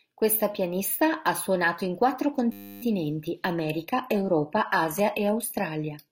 Questa pianista ha suonato in quattro continenti: America, Europa, Asia e Australia.